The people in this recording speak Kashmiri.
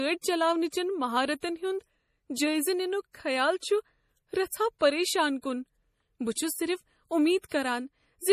گٲڑۍ چلاونٕچن مہارتن ہنٛد جٲیزٕ ننک خیال چھ رژھاہ پریشان کن۔ بہٕ چھس صرف امید کران ز